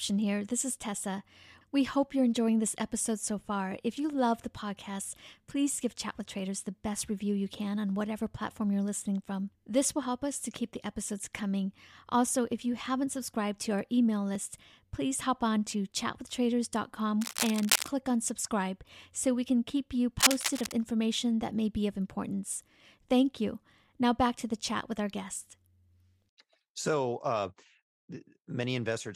here. This is Tessa. We hope you're enjoying this episode so far. If you love the podcast, please give Chat with Traders the best review you can on whatever platform you're listening from. This will help us to keep the episodes coming. Also, if you haven't subscribed to our email list, please hop on to chatwithtraders.com and click on subscribe so we can keep you posted of information that may be of importance. Thank you. Now back to the chat with our guest. So, uh, many investors